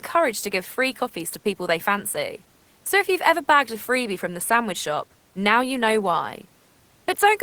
encouraged to give free coffees to people they fancy. So if you've ever bagged a freebie from the sandwich shop, now you know why. But don't